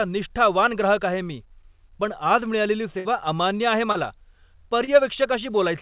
निष्ठावान ग्राहक आहे मी, पण आज मिळालेली सेवा अमान्य आहे मला. पर्यवेक्षकाशी बोलायचंय